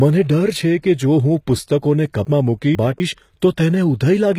મને ડર છે કે જો હું પુસ્તકોને કબાટમાં મૂકીશ, તો તેને ઉધઈ લાગી